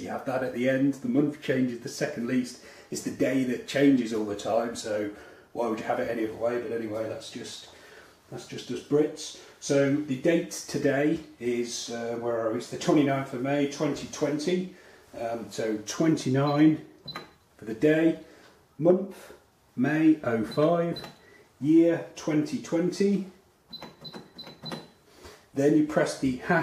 you have that at the end. The month changes the second least. It's the day that changes all the time, so why would you have it any other way? But anyway, that's just that's just us Brits. So the date today is, uh, where are we? It's the 29th of May 2020. Um, so 29 for the day, month, May 05, year 2020. Then you press the hash